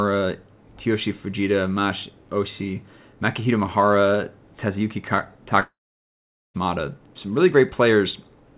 Tsumura, Tsuyoshi Fujita, Mash Oshi, Makihito Mihara, Tazuyuki Tamada. Some really great players.